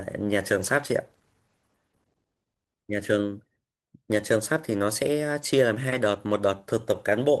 nhà trường sắp chị ạ. Nhà trường nhà trường sắp thì nó sẽ chia làm hai đợt, một đợt thực tập cán bộ